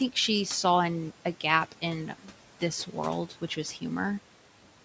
think she saw an, a gap in this world, which was humor,